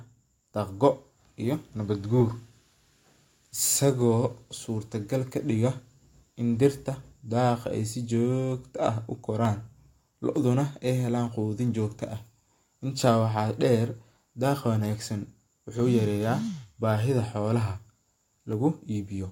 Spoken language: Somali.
daaq goo, in dirta daaqa aay si joogta ah ukoraan, wuxuu yareeya bahida xolaha,